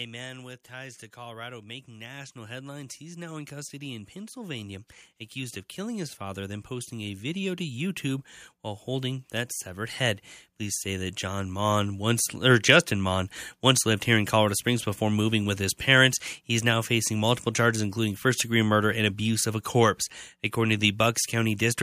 man with ties to Colorado making national headlines. He's now in custody in Pennsylvania, accused of killing killing his father, then posting a video to YouTube while holding that severed head. Police say that John Mohn once, or Justin Mohn, once lived here in Colorado Springs before moving with his parents. He is now facing multiple charges, including first degree murder and abuse of a corpse. According to the Bucks County District